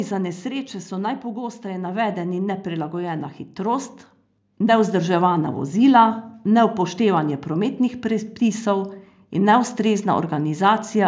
za nesreče so najpogosteje navedeni neprilagojena hitrost, nevzdrževana vozila, neupoštevanje prometnih predpisov in neustrezna organizacija